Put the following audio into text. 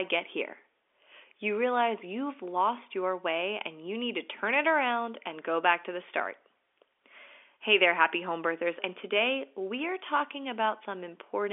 get here? You realize you've lost your way and you need to turn it around and go back to the start. Hey there, happy home birthers, and today we are talking about some important